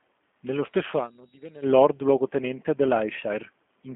Nello stesso anno divenne Lord luogotenente dell'Ayrshire,